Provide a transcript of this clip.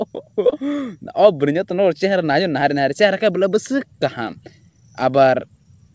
oh bernyata nol ceher nayo nahari nahari ceher kayak bela besek kaham abar